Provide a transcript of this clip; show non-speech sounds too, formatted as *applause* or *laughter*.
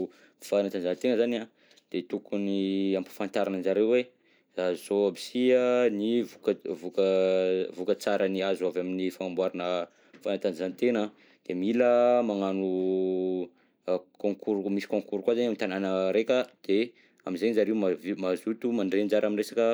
fanatanjahantena zany an de tokony ampahafantarina anjareo hoe zao aby si an ny voka- voka- vokatsarany azo amin'ny fanamboarana fanatanjahantena, de mila magnano *hesitation* concours, misy concours koa zegny amy tanana raika de am'zegny zareo maveo- mazoto mandray anjara amy resaka